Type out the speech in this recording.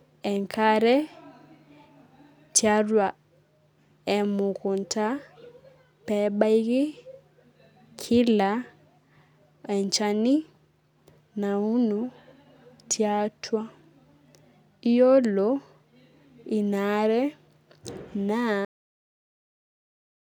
enkare tiatua emukunda, pebaiki kila enchani nauno tiatua. Yiolo inaare, naa